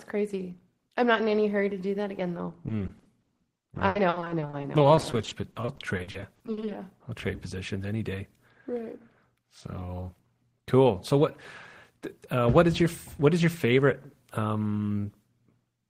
crazy. I'm not in any hurry to do that again though. Mm. Right. I know, I know, I know. No, I'll switch, but I'll trade you. Yeah. I'll trade positions any day. Right. So cool. So what uh, what is your what is your favorite um,